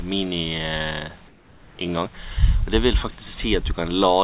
mini-inngang. Eh, Og Det vil faktisk si at du kan lade